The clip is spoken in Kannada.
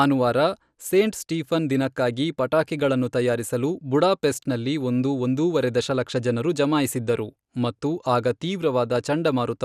ಭಾನುವಾರ, ಸೇಂಟ್ ಸ್ಟೀಫನ್ ದಿನಕ್ಕಾಗಿ ಪಟಾಕಿಗಳನ್ನು ತಯಾರಿಸಲು ಬುಡಾಪೆಸ್ಟ್ನಲ್ಲಿ ಒಂದು ಒಂದೂವರೆ ದಶಲಕ್ಷ ಜನರು ಜಮಾಯಿಸಿದ್ದರು ಮತ್ತು ಆಗ ತೀವ್ರವಾದ ಚಂಡಮಾರುತವು